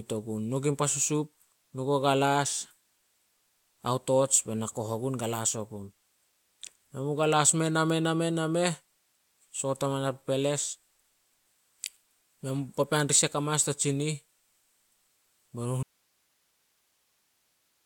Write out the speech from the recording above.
ogun. Nu gun pa susup, nu guo galas ao torch be na koh ogun, galas ogun. Na ku galas meh, nameh- nameh- nameh, soot peles. Papean ri sek amanas to tsinih. Be run